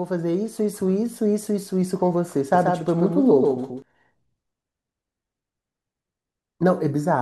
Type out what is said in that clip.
vou fazer isso, isso, isso, isso, isso, isso com você, sabe? Tipo, é muito louco. Não, é bizarro.